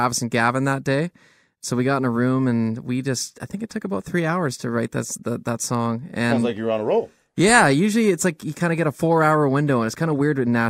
Travis and Gavin that day. So we got in a room and we just I think it took about three hours to write that that, that song. And sounds like you're on a roll. Yeah, usually it's like you kind of get a four hour window, and it's kind of weird in